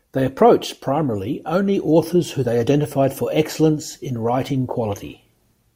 They approached primarily only authors who they identified for excellence in writing quality.